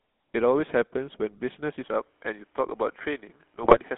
it always happens when business is up and you talk about training nobody has